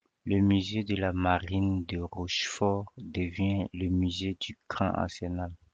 Le musée de la Marine de Rochefort devient le musée du grand arsenal.